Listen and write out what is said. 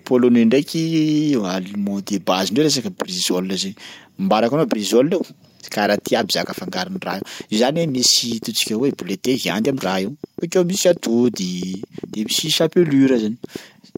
polonais ndraiky aliment de basendreo resaka brysol zay, ambarako anao brysol io? Karaha ty aby zaka fangaron'ny raha io: io zany misy ataontsika hoe bolety de viande am'raha io, bakeo misy atody de misy chapelure zainy,